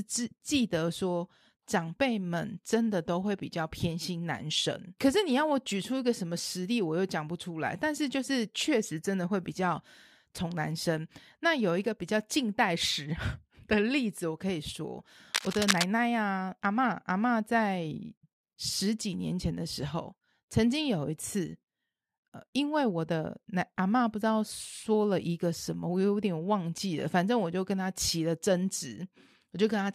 记记得说，长辈们真的都会比较偏心男生。可是你要我举出一个什么实例，我又讲不出来。但是就是确实真的会比较宠男生。那有一个比较近代史。的例子，我可以说，我的奶奶啊，阿妈，阿妈在十几年前的时候，曾经有一次，呃，因为我的奶阿妈不知道说了一个什么，我有点忘记了，反正我就跟她起了争执，我就跟她